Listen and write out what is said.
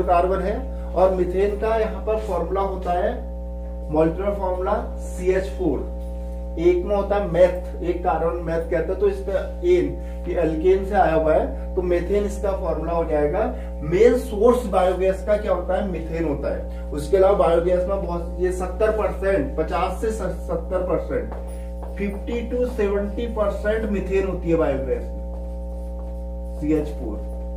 hydrocarbon है और methane का यहां पर फॉर्मूला होता है molecular formula C H four एक में होता है मैथ एक कार्बन मैथ कहते हैं तो इसका एन कि एल्केन से आया हुआ है तो मेथेन इसका फॉर्मूला हो जाएगा मेन सोर्स बायोगैस का क्या होता है मिथेन होता है उसके अलावा बायोगैस में बहुत ये सत्तर परसेंट पचास से सत्तर percent fifty to seventy percent methane होती है बायोगैस में सी एच फोर